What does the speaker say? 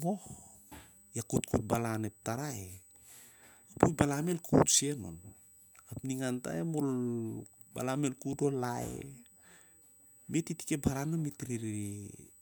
imoh, i akutkut ep balan ep tarai apu ep balam el kut sen on. Ningan taem ep balam el kut on ap ol laie. Me't itik baran na me't